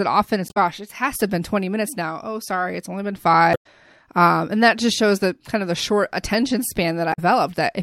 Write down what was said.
it often is gosh it has to have been 20 minutes now oh sorry it's only been five um, and that just shows the kind of the short attention span that developed that if